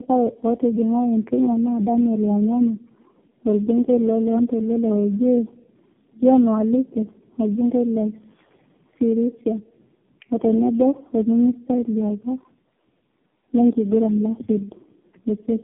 otijing etumo naa Daniel Wanyama(Olbungei loloontoluo le webuye), John Waluke (Olbungei le Sirisia) otenebo olministai liopa le nkiguran Rashid Echesa.